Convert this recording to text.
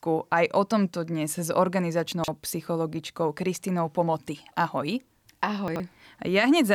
Aj o tomto dnes s organizačnou psychologičkou kristinou Pomoty. Ahoj. Ahoj. Ja hneď